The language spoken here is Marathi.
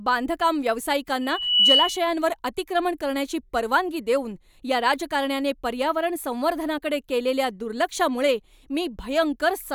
बांधकाम व्यावसायिकांना जलाशयांवर अतिक्रमण करण्याची परवानगी देऊन या राजकारण्याने पर्यावरण संवर्धनाकडे केलेल्या दुर्लक्षामुळे मी भयंकर